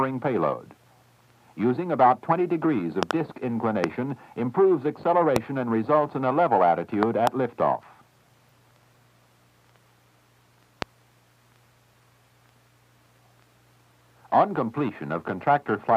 payload. Using about 20 degrees of disk inclination improves acceleration and results in a level attitude at liftoff. On completion of contractor flight